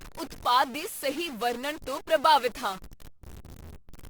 ਉਤਪਾਦ ਦੇ ਸਹੀ ਵਰਣਨ ਤੋਂ ਪ੍ਰਭਾਵਿਤ ਹਾਂ।